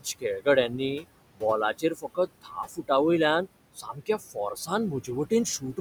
खेळगड्यांनी बॉलाचेर फकत धा फूटांवयल्यान सामक्या फोर्सान म्हजेवटेन शूट